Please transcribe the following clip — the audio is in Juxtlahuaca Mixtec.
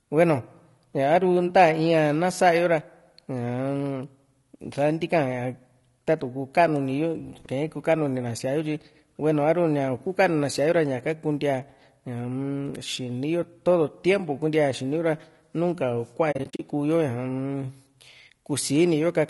hueno a´ru nta ya in ná sá´a yo ra ñaa sa ntíka tatu´n ko kanuni yo ka´an yo ko kanunina síayoo tyi hueno a´ru u´kokanuni sía´yo ra ñaka kuntia ñaa-m xini yo todo tiempo kuntia xini yo ra nuna uu´kua ña ityi kk´yo ñaa kusini yo ka´ka